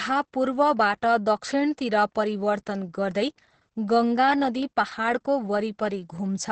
पूर्वबाट दक्षिणतिर परिवर्तन गर्दै, गङ्गा नदी पाहाडको वरिपरि घुम्छ।